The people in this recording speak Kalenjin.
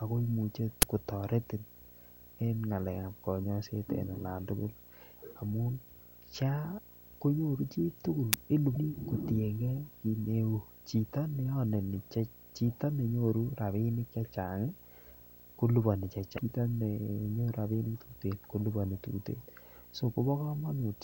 ako omuche kotoreti en ngalekab konyoiset en olen tukul amun SHA konyoru chitukul iliponi kotiyengee kit neu chito neoneni checha, chito menyoru rabinik chechang kolipani chechang chito nenyoru rabinik tuten koliponi tuten. So Kobo komonut